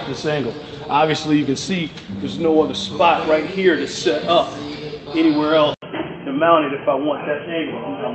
this angle. Obviously you can see there's no other spot right here to set up anywhere else to mount it if I want that angle.